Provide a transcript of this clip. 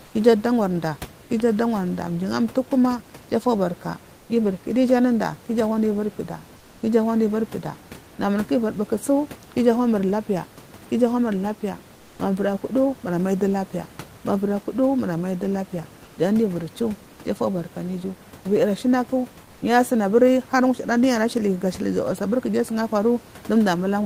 gu uju afuwo barka anu musha uju adar wadaa ku uju adarwa da uju adarwada juwo atuwu kuma yu uviri kidowu uju anuda ku uju a huda uviri pida ku uju ahuda uviripidi namur uviri pukusu ku uju ahumur lapi ja ku ju ahumur lapiya ma viji akudu mura mai dowu lapya ma viyi akudu mura mai dowu lapiya jan dugu uviriju uju barka anu uju viyiri ashiya ku. Ya sini aburi musha da kujai sun afaru dowu dowu a